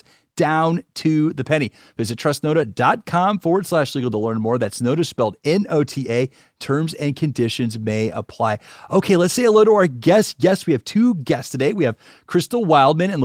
down to the penny. Visit trustnota.com forward slash legal to learn more. That's Nota spelled N O T A. Terms and conditions may apply. Okay, let's say hello to our guests. Yes, we have two guests today. We have Crystal Wildman and